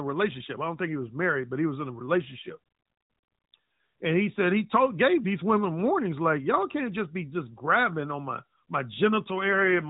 a relationship. I don't think he was married, but he was in a relationship. And he said he told gave these women warnings like, y'all can't just be just grabbing on my my genital area, my